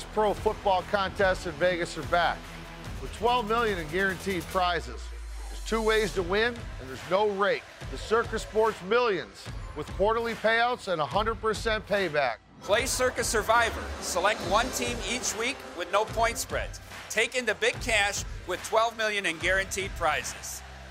pro football contests in Vegas are back. With 12 million in guaranteed prizes, there's two ways to win and there's no rake. The Circa Sports Millions with quarterly payouts and 100% payback. Play Circa Survivor. Select one team each week with no point spreads. Take in the big cash with 12 million in guaranteed prizes.